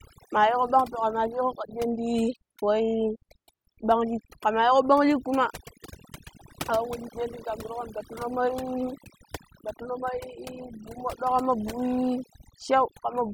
maa yiiko bang to ke ma ciiƙo kira diya̱n tai wai ɓang shikk. ƙe maa yiiƙo ɓang shikk kuma, aƙan we shir diya̱m ta gagurƙom gbattuno̱ mai gbattuno̱ mai buhu mo̱ɗɗo̱ ƙamma buhu shaw, ƙamma